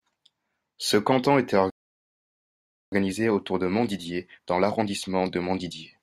Ce canton était organisé autour de Montdidier dans l'arrondissement de Montdidier.